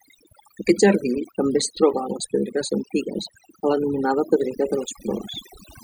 Aquest jardí també es troba a les pedreres antigues a l'anomenada pedrera de les Proes.